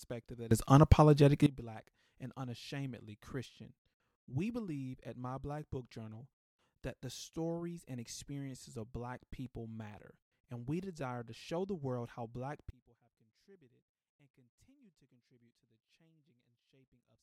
perspective that is unapologetically Black and unashamedly Christian. We believe at My Black Book Journal that the stories and experiences of Black people matter and we desire to show the world how black people have contributed and continue to contribute to the changing and shaping of